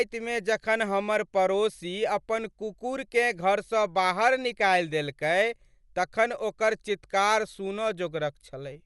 रातिमे जखन हमर पड़ोसी अपन कुकुरकेँ घरसँ बाहर निकालि देलकै तखन ओकर चीत्कार सुन जोगरक छलैक।